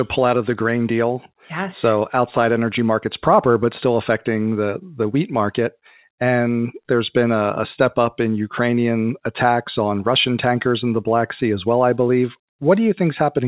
pull out of the grain deal. Yes. So outside energy markets proper, but still affecting the the wheat market. And there's been a, a step up in Ukrainian attacks on Russian tankers in the Black Sea as well, I believe. What do you think's happening